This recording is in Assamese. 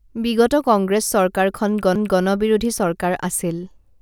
বিগত কংগ্ৰেছ চৰকাৰখন গণবিৰোধী চৰকাৰ আছিল